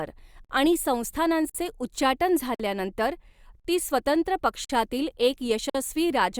आणि संस्थानांचे उच्चाटन झाल्यानंतर, ती स्वतंत्र पक्षातील एक यशस्वी